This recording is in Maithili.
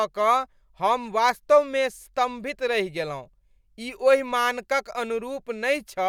कऽ हम वास्तवमें स्तम्भित रहि गेलहुँ। ई ओहि मानकक अनुरूप नहि